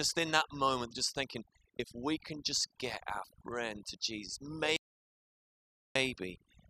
just in that moment, just thinking, if we can just get our friend to Jesus, maybe, maybe,